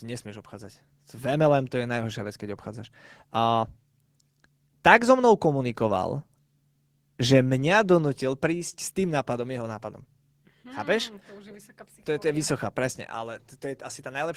nesmieš obchádzať. V MLM to je najhoršia vec, keď obchádzaš. A tak so mnou komunikoval, že mňa donutil prísť s tým nápadom, jeho nápadom. Chápeš? Mm, to už je vysoká To je, to je vysoká, presne, ale to, to je asi tá najlepšia